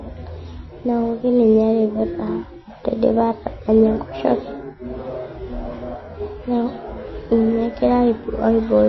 neeku kininye eripita tidipa atadany enkoshoke ninye egirae aibooyo